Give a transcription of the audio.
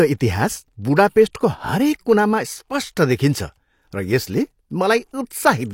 इतिहास बुडापेस्टको हरेक कुनामा स्पष्ट देखिन्छ, र यसले मलाई उत्साहित